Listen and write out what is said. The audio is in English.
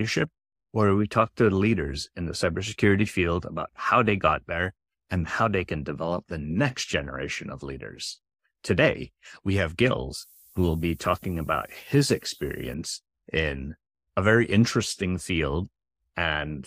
Leadership, where we talk to leaders in the cybersecurity field about how they got there and how they can develop the next generation of leaders. Today, we have Giles, who will be talking about his experience in a very interesting field and